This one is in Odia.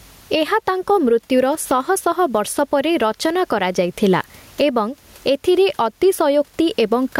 ଏହା ତାଙ୍କ ମୃତ୍ୟୁର ଶହ ଶହ ବର୍ଷ ପରେ ରଚନା କରାଯାଇଥିଲା ଏବଂ ଏଥିରେ ଅତିଶୟୋକ୍ତି ଏବଂ